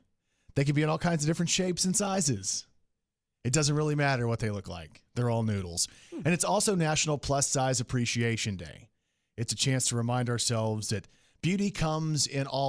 They can be in all kinds of different shapes and sizes. It doesn't really matter what they look like. They're all noodles. Mm. And it's also National Plus Size Appreciation Day. It's a chance to remind ourselves that beauty comes in all